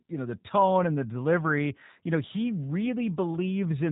you know the tone and the delivery. You know, he really believes in